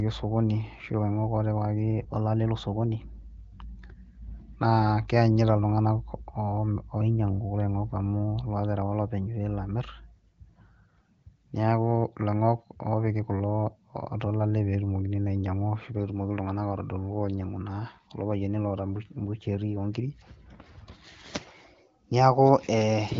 osokoni , ashu iloingok ootipikaki olale loo sokoni , naa keyanyita iltunganak oinyangu amu looterewa olopenye pee elo amir, niaku iloingok oopiki atua olole peetumoki naa ainyangu arashu peetumoki iltunganak aatodol naa kulo payiani oota busheri ooongiri. Niaku eeh,